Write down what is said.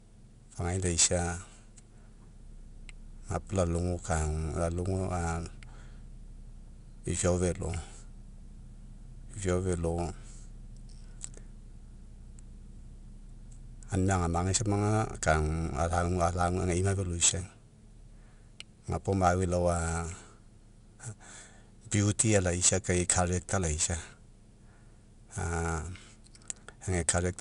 fagagai laisa, gapuo lalogo kagu, lalgo a vivao velo, iviao velo. Aunimai agamage samaga, kagu ageima veloisau. Gapuo mai elao a alaisa kai lasia. ega